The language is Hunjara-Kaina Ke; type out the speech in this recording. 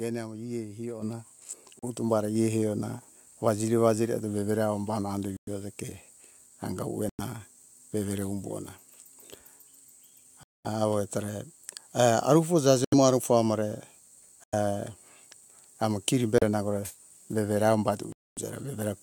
awo iye iona utumware i heona wazire wazire vevera aombahona andi veveke angahuena vevere umbona au etore e aruvu zazemo arufo amore amokiri vere nagore vevera ambatusa vevera